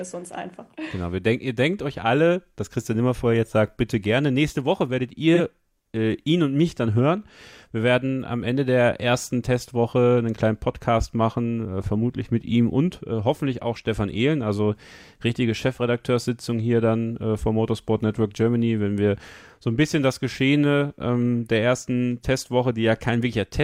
es uns einfach. Genau, wir denk, ihr denkt euch alle, dass Christian Nimmervoll jetzt sagt, bitte gerne. Nächste Woche werdet ihr äh, ihn und mich dann hören. Wir werden am Ende der ersten Testwoche einen kleinen Podcast machen, äh, vermutlich mit ihm und äh, hoffentlich auch Stefan Ehlen, also richtige Chefredakteurssitzung hier dann äh, vom Motorsport Network Germany, wenn wir so ein bisschen das Geschehene ähm, der ersten Testwoche, die ja kein wirklicher